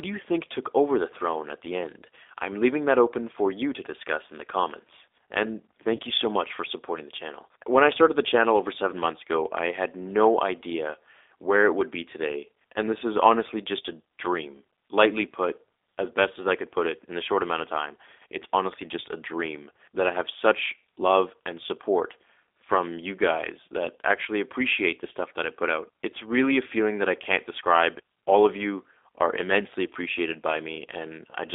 do you think took over the throne at the end? I'm leaving that open for you to discuss in the comments. And thank you so much for supporting the channel. When I started the channel over seven months ago, I had no idea where it would be today, and this is honestly just a dream. Lightly put, as best as I could put it in the short amount of time, it's honestly just a dream that I have such love and support from you guys that actually appreciate the stuff that I put out. It's really a feeling that I can't describe. All of you are immensely appreciated by me, and I